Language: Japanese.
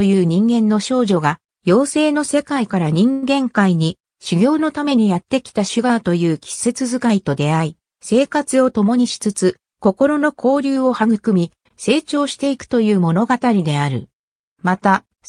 いう人間の少女が、妖精の世界から人間界に修行のためにやってきたシュガーという季節使いと出会い、生活を共にしつつ、心の交流を育み、成長していくという物語である。また、